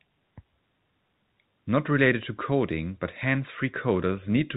Not related to coding, but hands-free coders need to